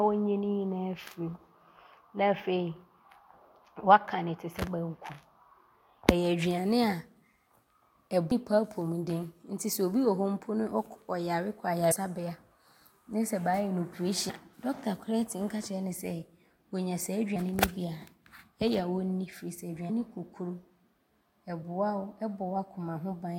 ɔnyɛ ne nyinaa afirim ne afei woaka ne te sɛ banku. Ɔyɛ aduane a ɔboa nnipa apomden nti sɛ bi wɔ hɔ mpo ne ɔyare kɔ ayaresabea ne sɛ bɛaayɛ no oprehyɛn a, dɔkota koraa tim ka kyerɛ ne sɛ ɔnya saa aduane ne bi a, ɔyɛ a ɔnni firi sɛ aduane ne ku kuro. Ɔboa wo. Ɔbɔ w’akoma ho ban